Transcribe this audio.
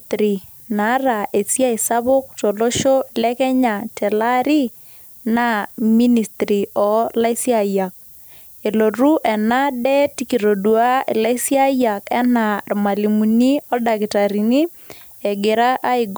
ministri naata esiai sapuk tolosho le Kenya teleari, naa ministri oolaisiayiak. Elotu ena det kitodua ilaisiayiak anaa ilmalimuni oldaktarini egira